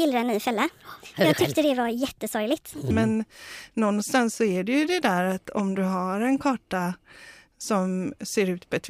gillra en ny fälla. Jag, jag tyckte det var jättesorgligt. Mm. Men någonstans så är det ju det där att om du har en karta som ser ut på ett